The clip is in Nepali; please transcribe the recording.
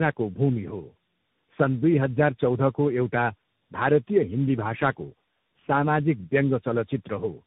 बाख्राको भूमि हो, सन् दुई हजार चौधको एउटा भारतीय हिन्दी भाषाको सामाजिक व्यङ्ग्य चलचित्र हो